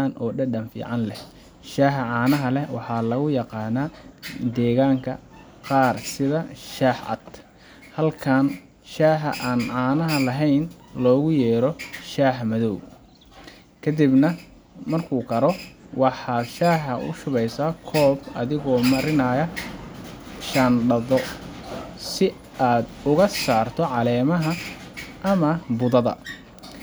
oo dhadhan fiican leh. Shaaha caanaha leh waxaa lagu yaqaan deegaanada qaar sida shaah cad, halka shaaha aan caanaha lahayn loogu yeero shaah madow. Kadib marka uu karkaro, waxaad shaaha u shubaysaa koob adigoo marinaya shaandho si aad uga saarto caleemaha ama budada.